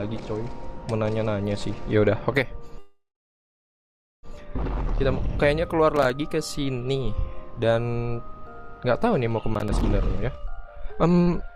lagi coy menanya-nanya sih ya udah oke kita kayaknya keluar lagi ke sini dan nggak tahu nih mau kemana sebenarnya ya um,